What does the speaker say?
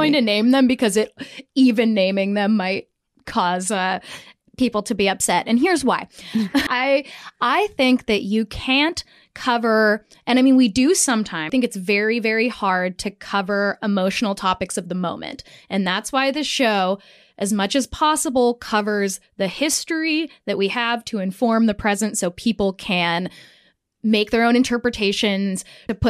going to name them because it even naming them might cause uh, people to be upset. And here's why. I I think that you can't cover and I mean we do sometimes, think it's very very hard to cover emotional topics of the moment. And that's why the show as much as possible, covers the history that we have to inform the present so people can make their own interpretations, put